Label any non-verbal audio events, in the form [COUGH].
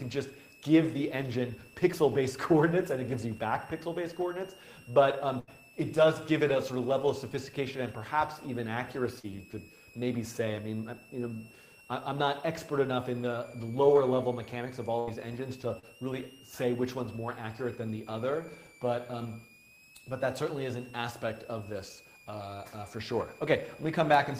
can just give the engine pixel-based [LAUGHS] coordinates and it gives you back pixel-based coordinates but um, it does give it a sort of level of sophistication and perhaps even accuracy you could maybe say i mean I, you know I'm not expert enough in the, the, lower level mechanics of all these engines to really say which one's more accurate than the other, but, um, but that certainly is an aspect of this uh, uh, for sure. Okay, let me come back and